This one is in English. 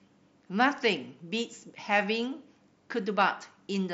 nothing beats having ketupat in the